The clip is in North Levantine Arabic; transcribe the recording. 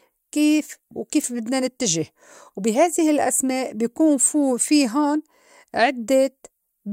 كيف وكيف بدنا نتّجه وبي هِذهِ الأسماء بيكون فو- في هون عدّة